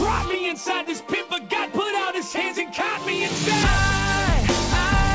dropped me inside this pit, but God put out his hands and caught me inside.